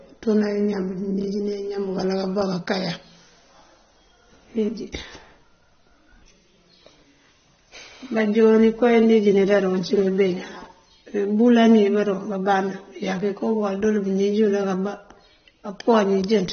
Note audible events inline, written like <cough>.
túnan iñan, níjëna iñan bëkël ambá búkayan ţí bëwínjí. <hesitation> bajon iko iníji neţa rooncí dí umbeeñuwar, ibúlaŋ iyi ibaroŋ bumband bëëyak iko waŋ dël bëníj yël akabá kápowañ injënţ